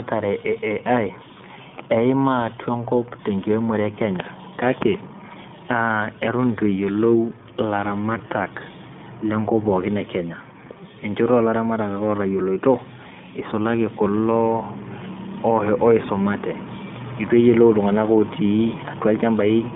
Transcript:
e AI eima atua enkop tenkiremore e kenya kake aatan itueyiolou laramatak lenkop pookin ekenya, enchoto olaramatak ake otoyoloto isulaki kulo oisumate, itueyiolou ltunganak otii atua lchambai